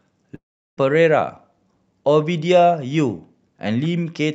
Perera Ovidia Yu and Lim Kay